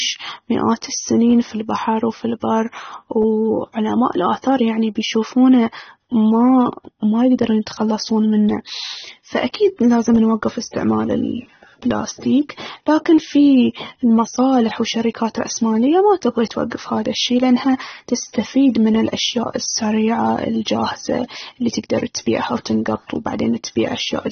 مئات السنين في البحر وفي البر. وعلماء الآثار يعني بيشوفونه ما- ما يقدرون يتخلصون منه. فأكيد لازم نوقف استعمال البلاستيك. لكن في مصالح وشركات رأس مالية ما ترضى توقف هذا الشي لأنها تستفيد من الأشياء السريعة الجاهزة اللي تقدر تبيعها وتنقط وبعدين تبيع أشياء